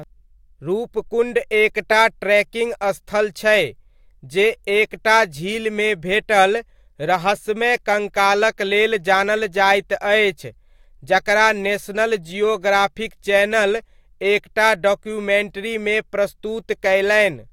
रूपकुण्ड एक टा ट्रेकिङ्ग स्थल छै, जे एक टा झीलमे भेटल रहस्यमय कङ्कालक लेल जानल जाइत अछि, जकरा नेशनल जियोग्राफिक चैनल एक टा डॉक्यूमेण्ट्रीमे प्रस्तुत कयलनि।